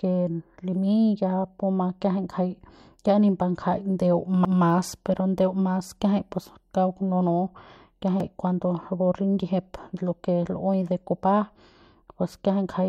que limy ya puma kiajay ngajay ya nip mbanjay ndeu mas pero ndeu mas kiajay pus kauk nunu kiajay cuando de rinyijip lo que lu'uey de lu'uey de kupa pus kiajay ngajay